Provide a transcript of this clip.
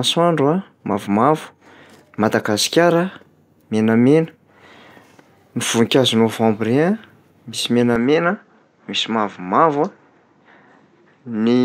tanamasoandro a, mavomavo; madagasikara menamena; ny voninkazo novembrien misy menamena, misy mavomavo a;